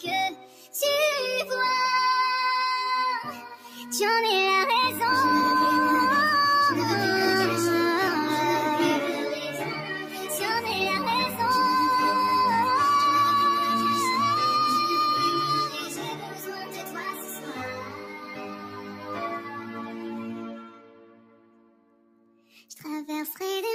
que tu vois, tu en es la raison. je traverserai des